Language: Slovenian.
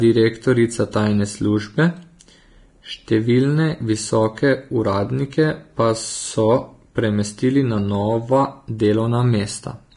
direktorica tajne službe, številne visoke uradnike pa so premestili na nova delovna mesta.